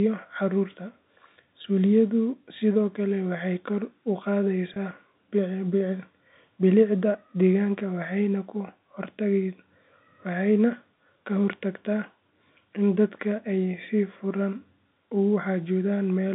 iyo carruurta. Suuliyadu sidoo kale waxay kor u qaadaa bilicda deegaanka waxayna ka hortagtaa in dadka ay si furan ugu xaajoodeen meelo